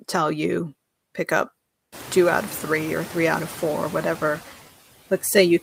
tell you pick up two out of three or three out of four, whatever. Let's say you